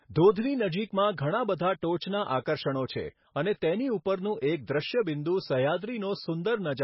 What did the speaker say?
ધોધની નજીકમાં ઘણા બધા ટોચના આકર્ષણો છે અને તેની ઉપરનું એક દૃશ્યબિંદુ સહ્યાદ્રીનો સુંદર